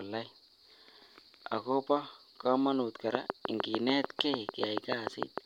lain ak kobo komonut kora inginetke keyai kasit